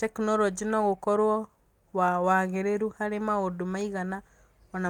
tekinoronjĩ no gũkorwo wa wagĩrĩru harĩ maũndũ maigana ona